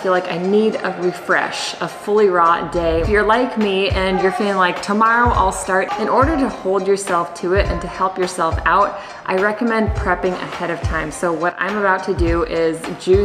feel like I need a refresh, a fully raw day. If you're like me and you're feeling like tomorrow I'll start, in order to hold yourself to it and to help yourself out, I recommend prepping ahead of time. So what I'm about to do is juice